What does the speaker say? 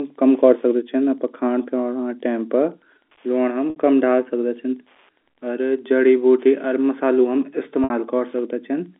कम कौर सकदा छन अपडू खाणू मा कम डाली सकदा छा। जडी बूटी इस्तेमाल कै सकदा छन